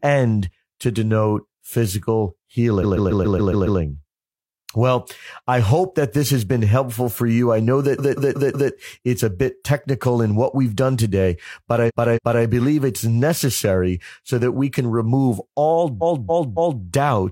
and to denote physical healing. Well, I hope that this has been helpful for you. I know that it's a bit technical in what we've done today, but I believe it's necessary so that we can remove all doubt